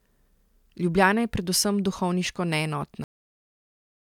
Ljubljana je predvsem duhovniško neenotna.